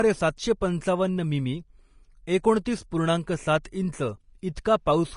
सातशे पंचावन्न मिमी एकोणतीस पूर्णांक सात इंच इतका पाऊस